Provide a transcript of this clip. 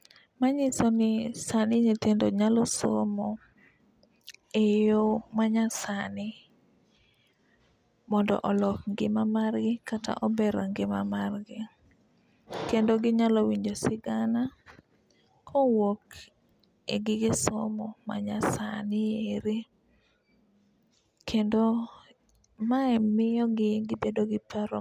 manyiso ni sani nyithindo nyalo somo e yo manya sani mondo olok ngima margi kata ober ngima mari . Kendo ginyalo winjo sigana kowuok e gige somo ma nyasani eri kendo mae miyo gi gibedo gi paro